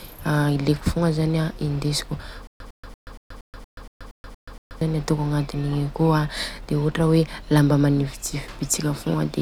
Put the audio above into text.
an ileko